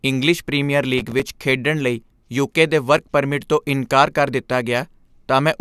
English Premier League ਵਿੱਚ ਖੇਡਣ ਲਈ ਯੂਕੇ ਦੇ ਵਰਕ ਪਰਮਿਟ ਤੋਂ ਇਨਕਾਰ ਕਰ ਦਿੱਤਾ ਗਿਆ, ਤਾਂ ਮੈਂ